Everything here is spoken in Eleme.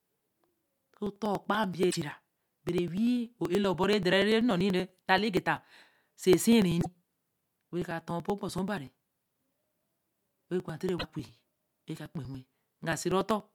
oso oton kpaā nbiyen ejira be re wá o elabore nu e haā leē ge ta oso sie, wen ka tor bo akpo si yen ai, wen gwa te reu kwi wen ka kpe wen ga si ra oton